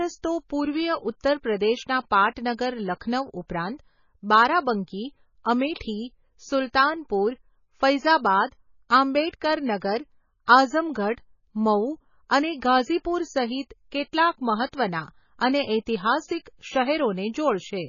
રસ્તો પૂર્વીય ઉત્તરપ્રદેશના પાટનગર લખનઉ ઉપરાંત બારાબંકી, અમેઠી, સુલતાનપુર, ફૈઝાબાદ, આંબેડકરનગર, આઝમગઢ, મઉ અને ગાઝીપુર સહિત કેટલાક મહત્ત્વના અને ઐતિહાસિક શહેરોને જોડશે.